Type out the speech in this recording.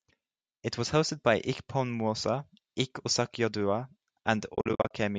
It was hosted by Ikponmwosa "Ik" Osakioduwa and Oluwakemi